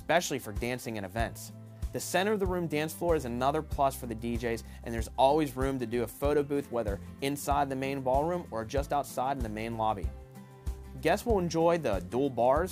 especially for dancing and events. The center of the room dance floor is another plus for the DJs and there's always room to do a photo booth whether inside the main ballroom or just outside in the main lobby. Guests will enjoy the dual bars,